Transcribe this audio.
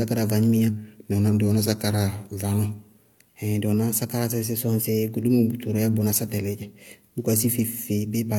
sákaráa vagnimiyá, dɩ wɛná sákaráa vanɔɔ, ɛɛin dɩ wɛná sákarásɛ sí sɩ wɛ ŋsɩ gulúmo bʋtooro abéé bʋnásá tɛlɩídzɛ. Bʋká sí feé-feé béé baá